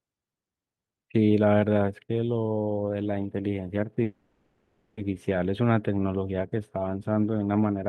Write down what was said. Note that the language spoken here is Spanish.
Sí, la verdad es que lo de la inteligencia artificial es una tecnología que está avanzando de una manera